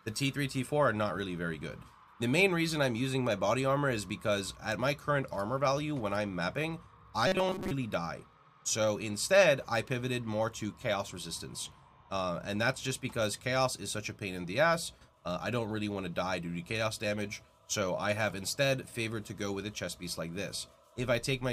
the T3, T4 are not really very good. The main reason I'm using my body armor is because at my current armor value when I'm mapping, I don't really die. So instead, I pivoted more to chaos resistance. Uh, and that's just because Chaos is such a pain in the ass. Uh, I don't really want to die due to Chaos damage, so I have instead favored to go with a chest piece like this. If I take my